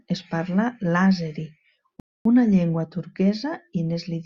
es parla l'àzeri, una llengua turquesa, i n'és